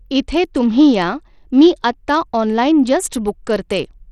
इथे तुम्ही या मी आत्ता ऑनलाईन जस्ट बुक करते